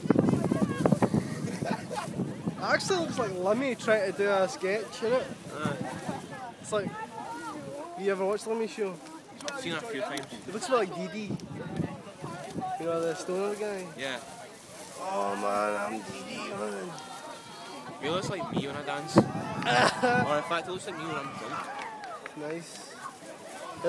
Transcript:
actually looks like Limmy trying to do a sketch, isn't it? It's like, have you ever watched Limmy show? I've seen it a few times. It looks like Dee Dee. You know the stoner guy? Yeah. Oh man, I'm Dee Dee, man. He looks like me when I dance. or in fact, it looks like me when I'm drunk. Nice.